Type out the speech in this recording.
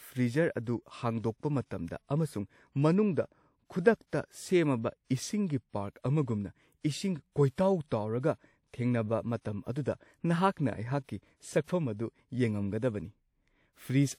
Freezer ꯑꯗꯨ ꯍꯥꯡꯗꯣꯛꯄ ꯃꯇꯝꯗ ꯑꯃꯁꯨꯡ ꯃꯅꯨꯡꯗ ꯈꯨꯗꯛꯇ ꯁꯦꯝꯃꯕ ꯏꯁꯤꯡꯒꯤ ꯄꯥꯔꯛ ꯑꯃꯒꯨꯝꯅ ꯏꯁꯤꯡ ꯀꯣꯏꯇꯥꯎ-ꯇꯥꯎꯔꯒ ꯊꯦꯡꯅꯕ ꯃꯇꯝ ꯑꯗꯨꯗ ꯅꯍꯥꯛꯅ ꯑꯩꯍꯥꯛꯀꯤ ꯁꯛꯐꯝ ꯑꯗꯨ ꯌꯦꯡꯉꯝꯒꯗꯕꯅꯤ ꯫ ꯐ꯭ꯔꯤꯖ